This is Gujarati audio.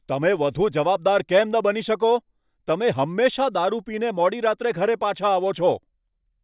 તમે વધુ જવાબદાર કેમ ન બની શકો? તમે હંમેશાં દારૂ પીને મોડી રાત્રે ઘરે પાછા આવો છો.